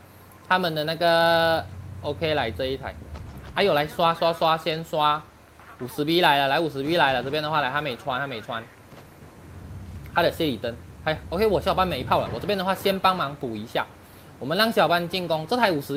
他们的那个，OK，来这一台。哎呦，来刷刷刷，先刷五十 B 来了，来五十 B 来了。这边的话，来他没穿，他没穿。他的谢里登，哎，OK，我小伙伴没炮了，我这边的话先帮忙补一下。我们让小班进攻，这台五十